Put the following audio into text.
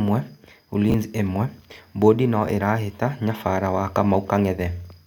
1-1 Ulinzi: Bũndi no arahĩ ta nyabara Kamau wa Kang'ethe.